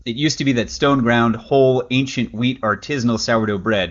It used to be that stone ground, whole, ancient wheat artisanal sourdough bread